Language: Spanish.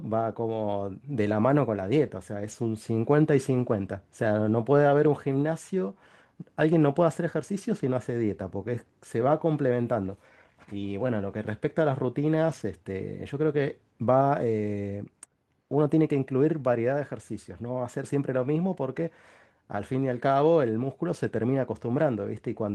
va como de la mano con la dieta, o sea, es un cincuenta y cincuenta O sea, no puede haber un gimnasio, alguien no puede hacer ejercicio si no hace dieta, porque es- se va complementando. Y bueno, lo que respecta a las rutinas, este, yo creo que va, eh, uno tiene que incluir variedad de ejercicios, no hacer siempre lo mismo porque al fin y al cabo el músculo se termina acostumbrando, ¿viste? Y cuando